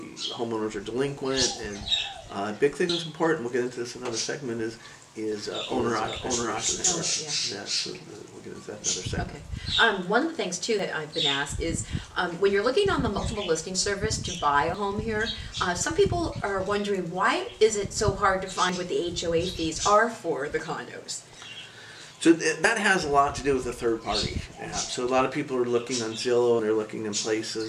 homeowners are delinquent and uh, big things that's important. We'll get into this in another segment. Is is uh, owner occupant versus oh, uh, oh, yeah. so uh, we'll get into that another segment. Okay. Um, one of the things too that I've been asked is um, when you're looking on the multiple listing service to buy a home here, uh, some people are wondering why is it so hard to find what the HOA fees are for the condos. So th- that has a lot to do with the third party. app. So a lot of people are looking on Zillow and they're looking in places